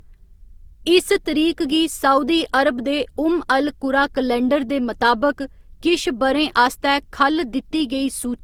इस तरीक गी सऊदी अरब दे उम्म अल कुरा कैलेंडर दे मताबक किश ब'रें आस्तै ख'ल्ल दित्ती गेई सूची